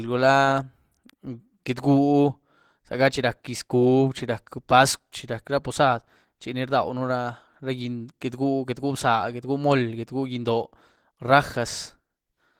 gula getguú, zaga chi rac' gyiezy cuby, chi rac' pascuu, chi rac'ra posad, chiní rdauën ra getguú bzaa, getguú moly, getguú gyíndoó. rajas.